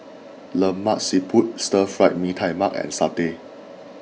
Lemak Siput Stir Fry Mee Tai Mak and Satay